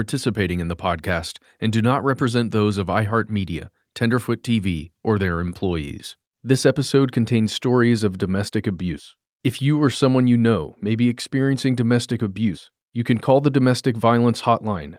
participating in the podcast and do not represent those of iHeartMedia, Tenderfoot TV, or their employees. This episode contains stories of domestic abuse. If you or someone you know may be experiencing domestic abuse, you can call the Domestic Violence Hotline